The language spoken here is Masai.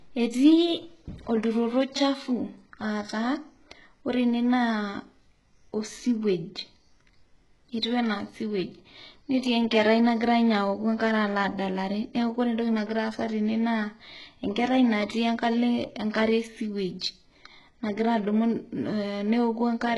Etii olturoto chafu ataa wore ene naa osewage netii enkerai nagira ninye awooku enkare adalare neeku wore entoki nagira aasa teene naa enkerai natii enkalo enkare e sewage nagira adumu newoku enkare